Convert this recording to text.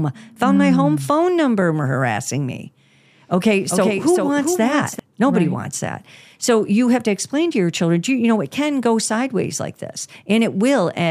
found mm. my home mm. phone number and were harassing me. Okay, so who wants that? Nobody right. wants that. So you have to explain to your children, you, you know, it can go sideways like this, and it will at